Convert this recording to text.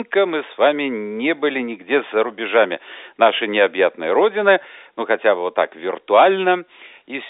мы с вами не были нигде за рубежами нашей необъятной родины, ну хотя бы вот так виртуально. И